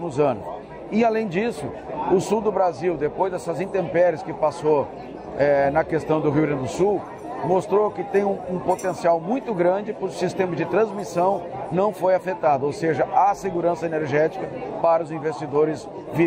anos. E, além disso, o sul do Brasil, depois dessas intempéries que passou é, na questão do Rio Grande do Sul, mostrou que tem um, um potencial muito grande para o sistema de transmissão não foi afetado, ou seja, há segurança energética para os investidores virem